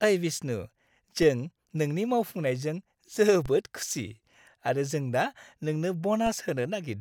ओइ विष्णु, जों नोंनि मावफुंनायजों जोबोद खुसि आरो जों दा नोंनो ब'नास होनो नागिरदों।